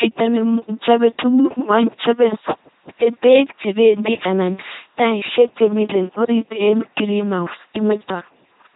chito ne chope tukuk ngwany chobe beek che bendi anan taisiek chemiten orit en greenhouse initon.